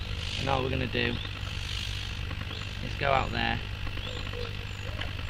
And all we're gonna do is go out there